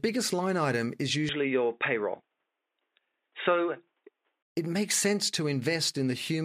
biggest line item is usually your payroll. So it makes sense to invest in the human